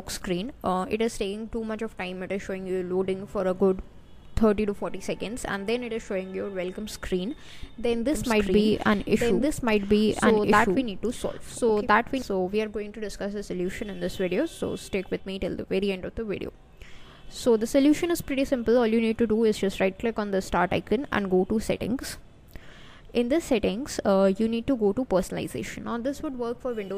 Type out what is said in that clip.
screen uh, it is taking too much of time it is showing you loading for a good 30 to 40 seconds and then it is showing your welcome screen then this might be an issue so that we need to solve okay so we are going to discuss the solution in this video so stick with me till the very end of the video so the solution is pretty simple. All you need to do is just right click on the start icon and go to settings. In the settings, uh, you need to go to personalization. Now this would work for Windows